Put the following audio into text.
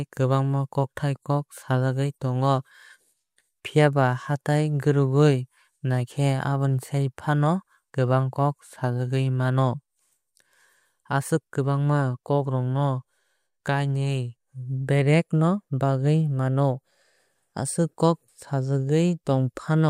kwbang kokthai kok sajagwui tongo. Phiyaba hatai gurugwui naikhe aboni sai fano kwbang kok sajagwui mano. Aswk kwbangma kok rok no kainwi bedeg o bagwui mano. Aswk kok sajagwui tongfano